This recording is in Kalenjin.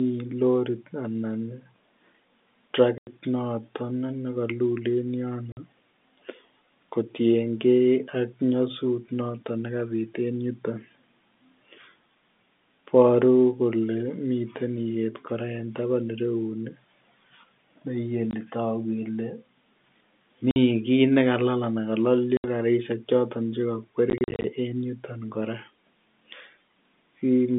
miten rorit anan trackit noton nekalul en yono kotienge ak nyasut nekabit en yuton Iboru kole miten iyet kora en tabanyu ko togu kele mi kii nekalal anan karisiek Che kokwerge en yuton kora